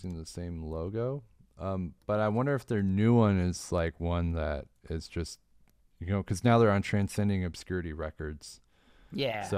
the same logo. Um, but I wonder if their new one is like one that is just, you know, because now they're on Transcending Obscurity Records. Yeah, so,